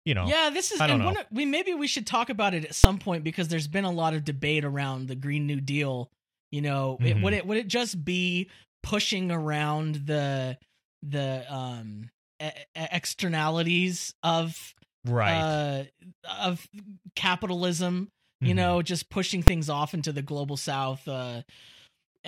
you know. Yeah, this is. I don't know. Of, we maybe we should talk about it at some point because there's been a lot of debate around the Green New Deal. You know, mm-hmm. it, would it would it just be pushing around the the um e- externalities of right uh, of capitalism? You mm-hmm. know, just pushing things off into the global south. Uh,